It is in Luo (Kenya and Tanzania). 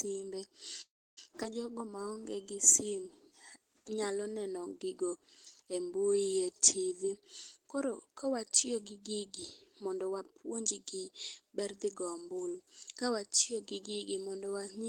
simbe . jogo maonge gi sim nyalo neno gigo e mbui e tivi. Koro ka watiyo gi gigi mondo wapuonjgi ber dhi goyo ombulu, koro ka watiyo gi gigi mondo